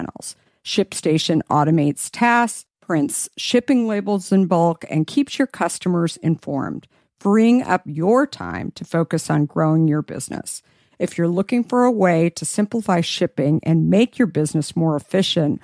channels. ShipStation automates tasks, prints shipping labels in bulk, and keeps your customers informed, freeing up your time to focus on growing your business. If you're looking for a way to simplify shipping and make your business more efficient,